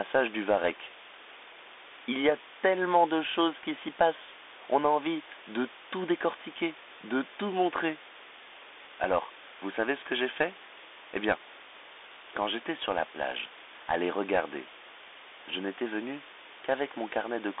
ramassage du varech. Il y a tellement de choses qui s'y passent, on a envie de tout décortiquer, de tout montrer. Alors, vous savez ce que j'ai fait Eh bien, quand j'étais sur la plage, à les regarder, je n'étais venu qu'avec mon carnet de